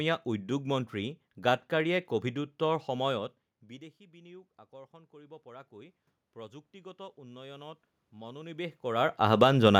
উদ্যোগ মন্ত্ৰী গাডকাৰিয়ে কভিডোত্তৰ সময়ত বিদেশী বিনিয়োগ আকৰ্ষণ কৰিব পৰাকৈ প্ৰযুক্তিগত উন্নয়নত মনোনিৱেশ কৰাৰ আহ্বান জনায়